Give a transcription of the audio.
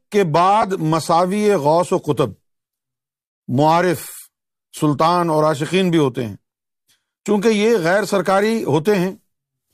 کے بعد مساوی غوث و کتب معارف سلطان اور عاشقین بھی ہوتے ہیں چونکہ یہ غیر سرکاری ہوتے ہیں